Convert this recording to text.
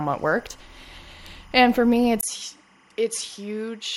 what worked. And for me, it's it's huge